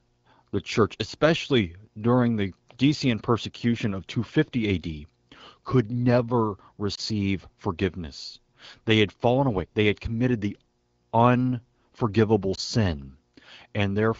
the church, especially during the Decian persecution of 250 AD, could never receive forgiveness. They had fallen away, they had committed the unforgivable sin, and